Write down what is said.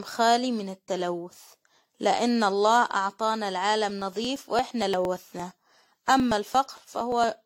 خالي من التلوث، لأن الله أعطانا العالم نظيف وإحنا لوثناه، أما الفقر فهو